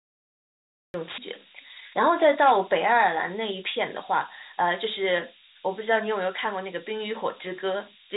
种奇觉。然后再到北爱尔兰那一片的话，呃，就是我不知道你有没有看过那个《冰与火之歌》，就